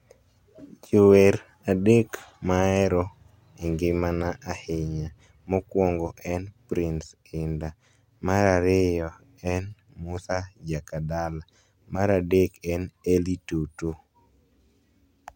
jower adek mahero e ngima na ahinya, mokuongo en prince indah mar ariyo en musa jakadala mar aderk en Elly Toto